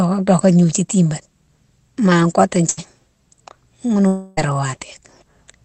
doké doké gnodiou tibate ma kotou thié ghounou birame watéke,